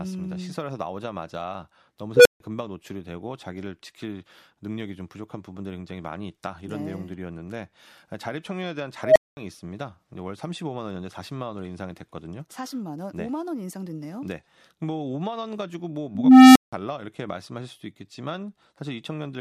많았습니다. 음. 시설에서 나오자마자 너무 금방 노출이 되고 자기를 지킬 능력이 좀 부족한 부분들이 굉장히 많이 있다 이런 네. 내용들이었는데 자립 청년에 대한 자립 있습니다. 월 35만 원이재는데 40만 원으로 인상이 됐거든요. 40만 원, 네. 5만 원 인상됐네요. 네, 뭐 5만 원 가지고 뭐 뭐가 달라 이렇게 말씀하실 수도 있겠지만 사실 이 청년들